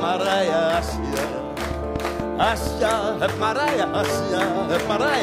Marije, Asia. Asja, heb Maria, Asja, heb Maria,